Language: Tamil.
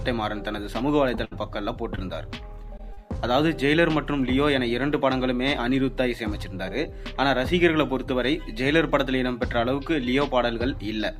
சட்டை மாறன் தனது சமூக வலைதளம் பக்கத்தில் போட்டிருந்தார் அதாவது ஜெயிலர் மற்றும் லியோ என இரண்டு படங்களுமே அனிருத்தா இசையமைச்சிருந்தாரு ஆனால் ரசிகர்களை பொறுத்தவரை ஜெயிலர் படத்தில் இடம்பெற்ற அளவுக்கு லியோ பாடல்கள் இல்லை